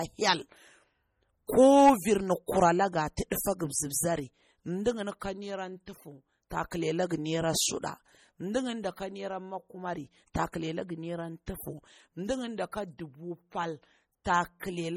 hyel, ko virni kura langa ti difinga mzir mzari, mdi ngini ka naira tufu ta kile langi naira suɗa, mdin ginda ka naira makumari ta kile langi naira tufu, mdi nginda ka dubu pal ta kila